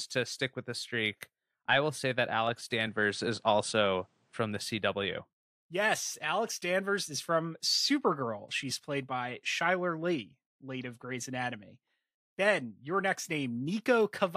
to stick with the streak, I will say that Alex Danvers is also from the CW. Yes, Alex Danvers is from Supergirl. She's played by Chyler Leigh, late of Grey's Anatomy. Ben, your next name, Niko